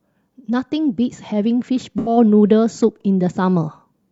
nothing beats having fishball noodle soup in the summer